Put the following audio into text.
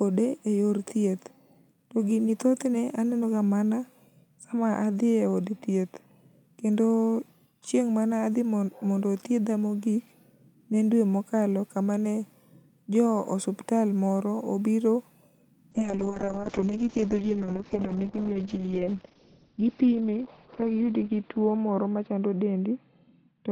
kode e yor thieth, to gini thothne anenoga mana sama adhi e od thieth kendo chieng' mana dhi mondo othiedha mogik ne en dwe mokalo kama ne jo osuptal moro obiro e alworawa to ne githiedho ji nono kendo ne gimiyo ji yien. Gipimi kagiyudi gi tuwo moro machando dendi,